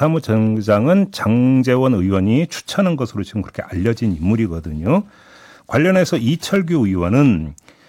사무처장은 장재원 의원이 추천한 것으로 지금 그렇게 알려진 인물이거든요. 관련해서 이철규 의원은